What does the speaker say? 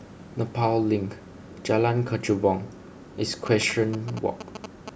Nepal Link Jalan Kechubong and Equestrian Walk